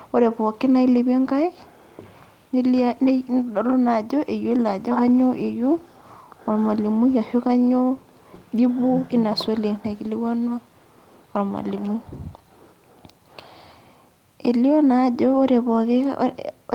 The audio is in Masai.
ore pookin nailepie nkaik, nelio kitodolu naa ajo eyiolo ajo kanyioo eyieu, ormalimui ashu kanyioo jibu ina swali naikilikwanua ormalimui. Elio naajo ore pooki